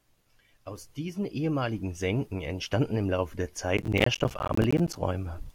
Aus diesen ehemaligen Senken entstanden im Laufe der Zeit nährstoffarme Lebensräume.